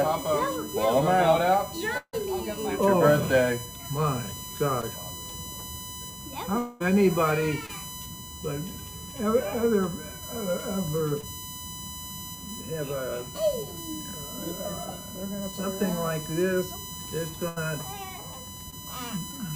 Papa, blow them out. out. It's your oh, birthday. My God. How anybody but ever, ever, ever a, uh, something like this that's gonna